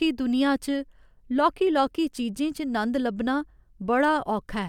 दुनिया च लौह्की लौह्की चीजें च नंद लब्भना बड़ा औखा